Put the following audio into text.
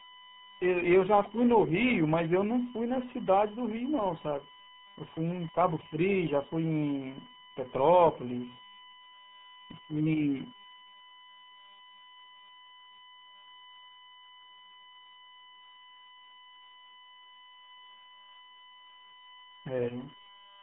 eu, eu já fui no Rio, mas eu não fui na cidade do Rio, não, sabe? Eu fui em Cabo Frio, já fui em Petrópolis, fui em... É,